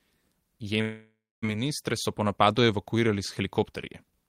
ministre so po napadu evakuirali s helikopterji.